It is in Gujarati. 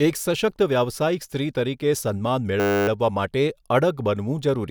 એક સશકત વ્યવસાયિક સ્ત્રી તરીકે સન્માન મેળવવા માટે અડગ બનવું જરૂરી